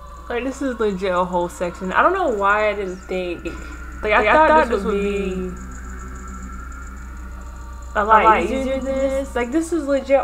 Like, this is legit a whole section. I don't know why I didn't think. Like, I thought this would be a lot easier than this. Like, this is legit